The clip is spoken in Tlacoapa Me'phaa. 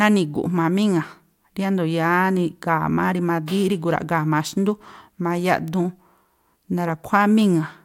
nani̱gu̱ꞌ jma̱a míŋa̱ꞌ, riándo̱ yááá niꞌga̱ má, rimadíí rígu raꞌga̱a̱ jma̱a xndú, jma̱a yaꞌduun, na̱rakhuáá míŋa̱,